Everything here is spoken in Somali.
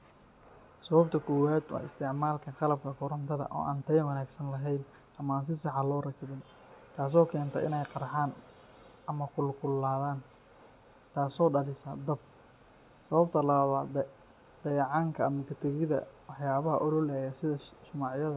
Sawabta kobaad wa isticmalka qalabka qalabka korontada oo aan tayo wanagsan laheyn ama an si sax ah loorakibin taas oo kenta in ey qarxan ama kulkululadan taas oo dalisa dab, sawabta labaad dayacinka ama katagida wax yabaha ololaya sida shumacyada